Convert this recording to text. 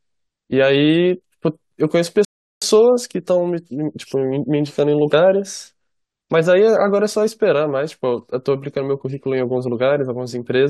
E aí, tipo, eu conheço pessoas que estão me, me- tipo, me me indicando em lugares, mas aí agora é só esperar mais, tipo, eu eu tô aplicando meu currículo em alguns lugares, algumas